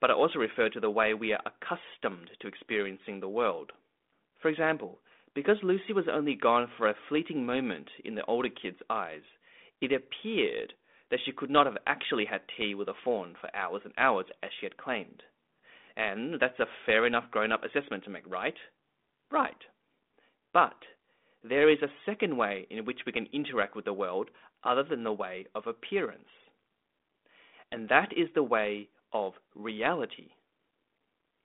but I also refer to the way we are accustomed to experiencing the world. For example, because Lucy was only gone for a fleeting moment in the older kid's eyes, it appeared that she could not have actually had tea with a faun for hours and hours as she had claimed. And that's a fair enough grown up assessment to make, right? Right. But there is a second way in which we can interact with the world other than the way of appearance. And that is the way of reality.